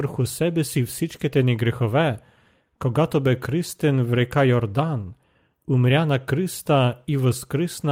верху себе сі всічки тені гріхове, когато бе кристен в река Йордан, умря на Криста і воскресна